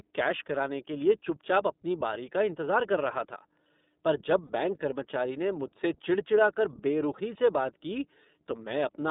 cash कराने के लिए चुप चाप अपनी बारी का इंतजार कर रहा था, पर जब बैंक कर्मचारी ने मुझसे चिड़चिड़ा कर बेरुखी से बात की तो मैं अपना